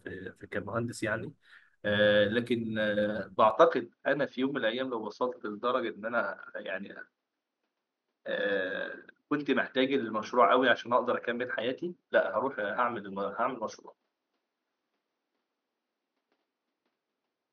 في في كمهندس يعني آه، لكن آه، بعتقد انا في يوم من الايام لو وصلت لدرجه ان انا يعني آه، كنت محتاج المشروع قوي عشان اقدر اكمل حياتي لا هروح اعمل الم- هعمل مشروع